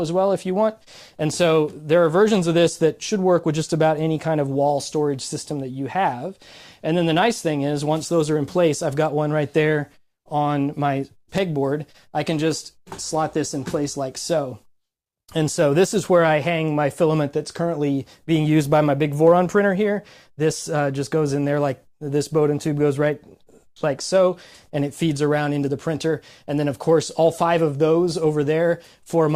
as well if you want. And so there are versions of this that should work with just about any kind of wall storage system that you have. And then the nice thing is once those are in place, I've got one right there on my pegboard. I can just slot this in place like so. And so this is where I hang my filament that's currently being used by my big Voron printer here. This uh, just goes in there like this Bowden tube goes right like so, and it feeds around into the printer. And then of course, all five of those over there for